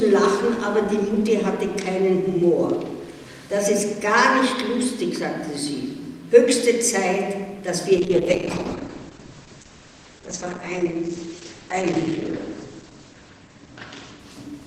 lachen, aber die Mutti hatte keinen Humor. Das ist gar nicht lustig, sagte sie. Höchste Zeit, dass wir hier wegkommen. Das war ein Einführung.